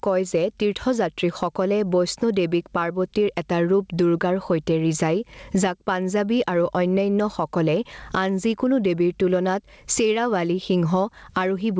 কয় যে তীৰ্থযাত্ৰীসকলে বৈষ্ণো দেৱীক পাৰ্বতীৰ এটা ৰূপ দুৰ্গাৰ সৈতে ৰিজায় যাক পাঞ্জাৱী আৰু অন্যান্যসকলে আন যিকোনো দেৱীৰ তুলনাত শ্বেৰাৱালী সিংহ আৰোহী